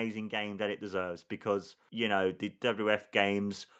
amazing game that it deserves because, you know, the WF games